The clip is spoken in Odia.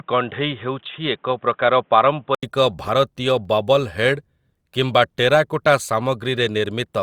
କଣ୍ଢେଇ ହେଉଛି ଏକ ପ୍ରକାର ପାରମ୍ପରିକ ଭାରତୀୟ ବବଲ୍ ହେଡ୍ କିମ୍ବା ଟେରାକୋଟା ସାମଗ୍ରୀରେ ନିର୍ମିତ